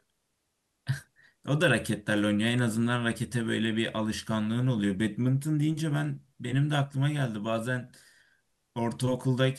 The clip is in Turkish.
o da raketlerle oynuyor. En azından rakete böyle bir alışkanlığın oluyor. Badminton deyince ben benim de aklıma geldi. Bazen Ortaokuldayken